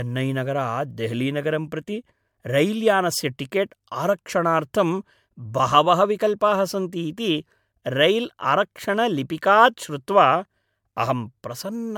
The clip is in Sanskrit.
चेन्नैनगरात् देहलीनगरं प्रति रैल्यानस्य टिकेट् आरक्षणार्थं बहवः विकल्पाः सन्ति इति रैल्आरक्षणलिपिकात् श्रुत्वा अहं प्रसन्नः